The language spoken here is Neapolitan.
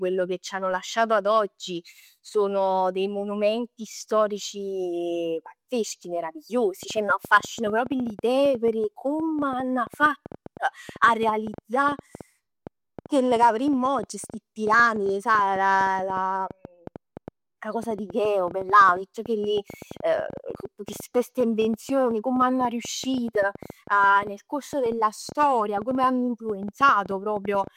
quello che c'hanno lasciato ad oggi sono dei monumenti storici frechi, meravigliosi, ceh m'affascinano proprio l'idea e verè comm hanno fatt a realizzà chell ca verimm oggi. Sti piramidi, sai la la cosa di Cheope là, tutt chelli, queste invenzioni comm hanno riuscito nel corso della storia, come hanno influenzato proprio